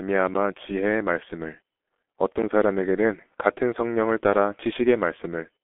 말미암아 지혜의 말씀을 어떤 사람에게는 같은 성령을 따라 지식의 말씀을